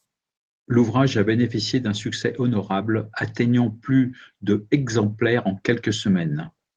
L'ouvrage a bénéficié d'un succès honorable, atteignant plus de exemplaires en quelques semaines.